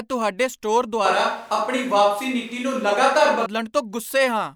ਤੁਹਾਡੇ ਸਟੋਰ ਦੁਆਰਾ ਆਪਣੀ ਵਾਪਸੀ ਨੀਤੀ ਨੂੰ ਲਗਾਤਾਰ ਬਦਲਣ ਤੋਂ ਗੁੱਸੇ ਹਾਂ।